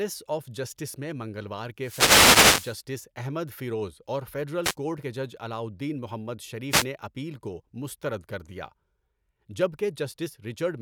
palace of justice میں منگلوار کے فیصلے میں، جسٹس احمد فیروز اور فیڈرل کورٹ کے جج علاء الدین محمد شریف نے اپیل کو مسترد کر دیا، جب کہ جسٹس رچرڈ